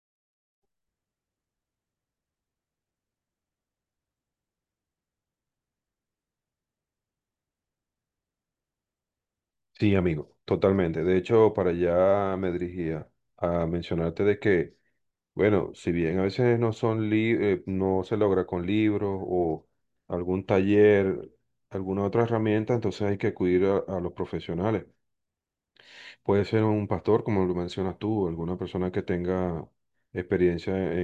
Sí, amigo, totalmente. De hecho, para allá me dirigía a mencionarte de que, bueno, si bien a veces no son li- eh, no se logra con libros o algún taller, alguna otra herramienta, entonces hay que acudir a a los profesionales. Puede ser un pastor, como lo mencionas tú, alguna persona que tenga experiencia